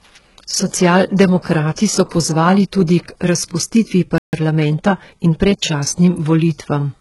Socialdemokrati so pozvali tudi k razpustitvi parlamenta in predčasnim volitvam.